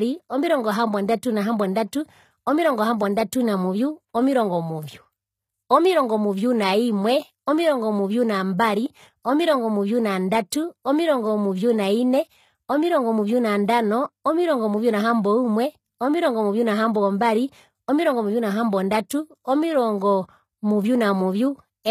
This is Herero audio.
Omirongo hambondatu nahambondatu. Omirongo hambondatu namuvju, omirongo muvju. Omirongo muvju naimwe. Omirongo muvju nambari. Omirongo muvju nandatu. Omirongo muvju naine. Omirongo muvju nandano. Omirongo muvju nahamboumwe. Omirongo muvju nahambombari, omirongo muvju nahambondatu. Omirongo muvju namuvju,